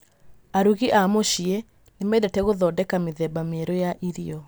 Arugi a mũciĩ nĩ mendete gũthondeka mĩthemba mĩerũ ya irio.